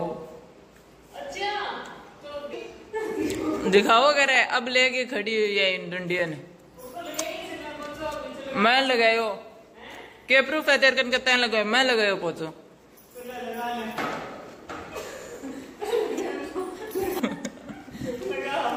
अच्छा, तो दिखाओ करे अब लेके खड़ी हुई है इन डंडिया ने मैं लगायो के प्रूफ है तेरकन का तैन लगाओ मैं लगायो पहुंचो